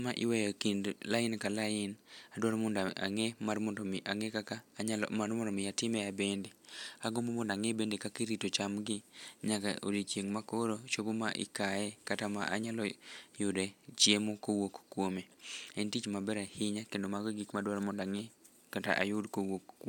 ma iweyo kind line ka line, adwaro mondo angé, mar mondo omi angé kaka anyalo, mar mondo omi atime an bende. Agombo mondo angé bende kaka irito cham gi, nyaka odiechieng' ma koro chopo ma ikaye kata ma anyalo yude chiemo kowuok kuome. E n tich maber ahinya, kendo mago e gik ma adwaro mondo angé kata ayud kowuok